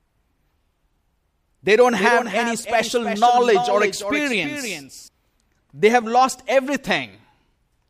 They don't have any special knowledge or experience. They have lost everything